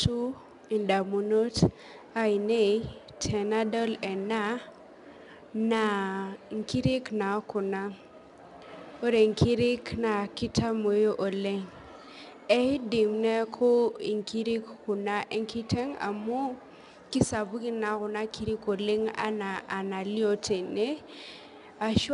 ndamunot ainei tanadol ena na nkirik na kuna, ore nkirik na kitamui oleng, eidim neaku nkirik kuna enkiteng amu kisapukin naa kunakirik anaa enalio tene, ashu